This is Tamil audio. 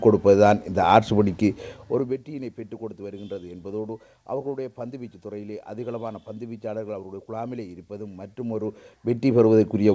கொடுப்பதுதான் இந்த ஆர்சிமணிக்கு ஒரு வெற்றியினை பெற்றுக் கொடுத்து வருகின்றது என்பதோடு அவர்களுடைய பந்துவீச்சு துறையிலே அதிகளவான பந்துவீச்சாளர்கள் அவருடைய குழாமிலே இருப்பதும் மற்றும் ஒரு வெற்றி வெற்றி பெறுவதற்குரிய